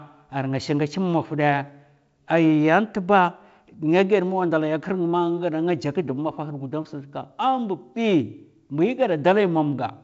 arai ngada sa ngèchè mum maf dè ai yan tba nga ghèd mwandalai a kirnga ma nga gada a nga jakda mum mafa had gudam ska a mbubi è gada dalai mam ga